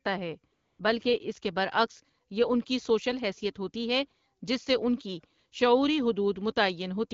کرتا ہے بلکہ اس کے برعکس یہ ان کی سوشل حثییت ہوتی ہے جس سے ان کی شعوری حدود متعین ہوتی